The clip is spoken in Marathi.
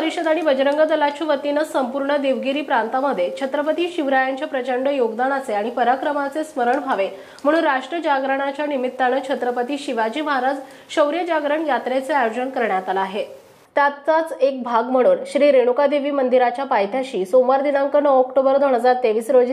परिषद आणि बजरंग दलाच्या वतीनं संपूर्ण देवगिरी प्रांतामध्ये छत्रपती शिवरायांच्या प्रचंड योगदानाचे आणि पराक्रमाचे स्मरण व्हावे म्हणून राष्ट्र जागरणाच्या निमित्तानं छत्रपती शिवाजी महाराज शौर्य जागरण यात्रेचे आयोजन करण्यात आलं आहे त्याचाच एक भाग म्हणून श्री रेणुकादेवी मंदिराच्या पायथ्याशी सोमवार दिनांक नऊ ऑक्टोबर दोन हजार तेवीस रोजी